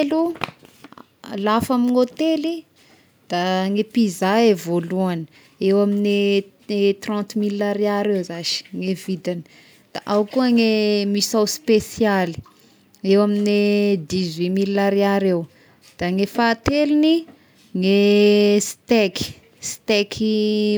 telo a- lafo amign'ny hotely da ny pizza e voalohagny eo amign'ny trente mille ariary eo zashy ny vidigny, da ao koa ny misao spesialy eo amign'ne dix huit mille ariary eo, da ny fahatelogny ny steaky steaky